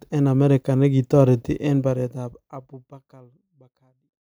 eng America nekitoreti eng baretab Abu Bak al- Bakhadi.